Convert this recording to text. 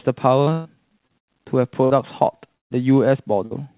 the power to have products halt at the U S border